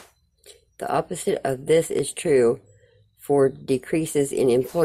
The opposite of this is true for decreases in employment.